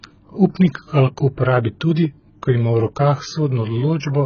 Upnik ga lahko uporabi tudi, ko ima v rokah sodno odločbo